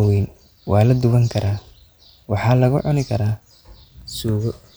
waaweyn waa la duban karaa waxaana lagu cuni karaa suugo.